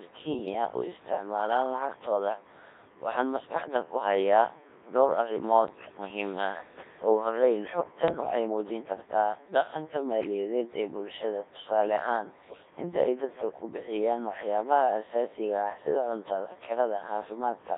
Kenya u isticmaalaan lacagtooda, waxaan maskaxda ku hayaa dhowr arrimood muhiim ah. Ugu horreyn, xogtan waxay muujin kartaa dhaqanka maaliyadeed ee bulshada tusaale ahaan, inta ay dadka ku bixiyaan waxyaabaha aasaasiga ah sida cuntada, kirada, caafimaadka,